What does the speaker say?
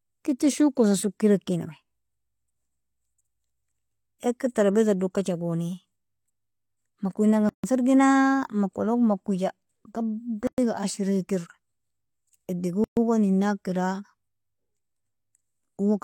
Kit shokosa soker ikainami, iker tarabizado okijagoni makunaga firgina makualog makuja tabiga ashriker idegogon inakera owoker